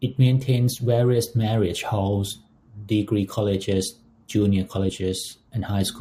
It maintains various marriage halls, degree colleges, junior colleges and high